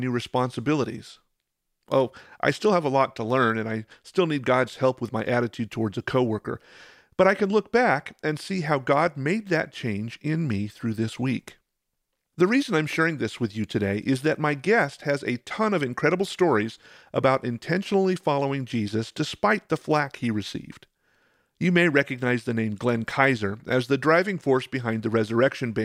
new responsibilities oh, I still have a lot to learn and I still need God's help with my attitude towards a coworker. But I can look back and see how God made that change in me through this week. The reason I'm sharing this with you today is that my guest has a ton of incredible stories about intentionally following Jesus despite the flack he received. You may recognize the name Glenn Kaiser as the driving force behind the Resurrection